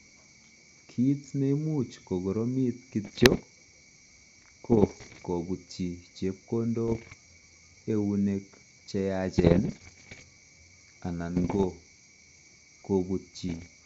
kiit nemuuch kogoromiit kityo ko kobutyi chepkondook eunek cheyachen iih anan kobutyi